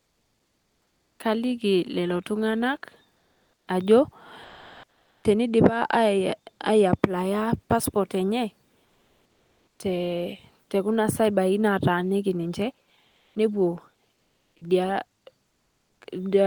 Kaliiki lelo ltung'anak ajoo tenedipaa aiyapulaya passport enye te te kuna cyerbaii nataaniki ninchee nepoo dia dia